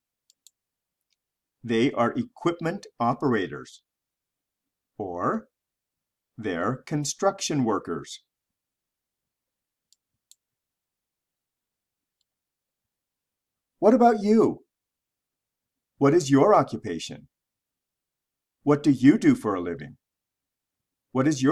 They are equipment operators or they're construction workers. What about you? What is your occupation? What do you do for a living? What is your